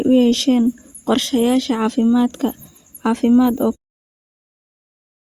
u yeeshaan qorshayaal caafimaad oo ka wanaagsan xoolahooda.